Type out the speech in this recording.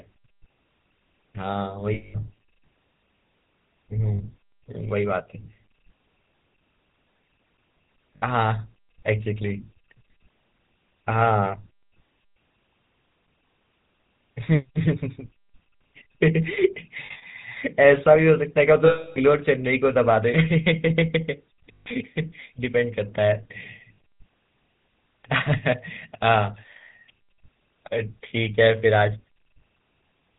हाँ वही हम्म, वही बात है हाँ एग्जैक्टली हाँ ऐसा भी हो सकता है कि मतलब बैंगलोर चेन्नई को दबा दे डिपेंड करता है हाँ ठीक है फिर आज